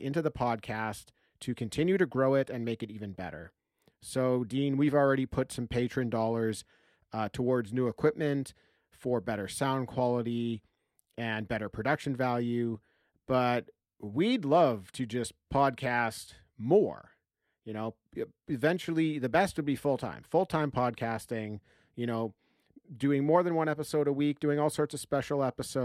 into the podcast to continue to grow it and make it even better. So, Dean, we've already put some patron dollars uh, towards new equipment for better sound quality and better production value, but we'd love to just podcast more. You know, eventually the best would be full time, full time podcasting, you know, doing more than one episode a week, doing all sorts of special episodes,